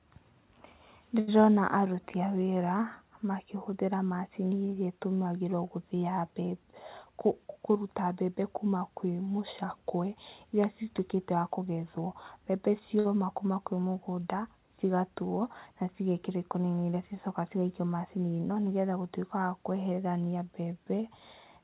Ndĩrona aruti a wĩra makĩhũthĩra macini ĩrĩa ĩtũmagĩrwo gũthĩya mbembe, kũruta mbembe kuma kwĩ mũcakwe, iria cituĩkĩtwo wakũgethwo. Mbembe ciamu kuma kwĩ mũgũnda, cigatuo, na cigekĩrwo ikũnia-inĩ. Nĩ cicokaga cigaikio macini ĩno, nĩgetha gũtuĩka wa kweheranithia mbembe